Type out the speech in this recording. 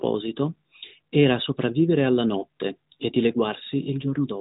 proposito era sopravvivere alla notte e dileguarsi il giorno dopo.